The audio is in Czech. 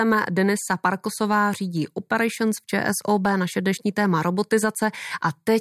Denisa Parkosová řídí Operations v ČSOB, naše dnešní téma robotizace. A teď